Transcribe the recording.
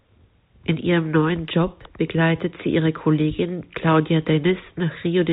In ihrem neuen Job begleitet sie ihre Kollegin Claudia Dennis nach Rio de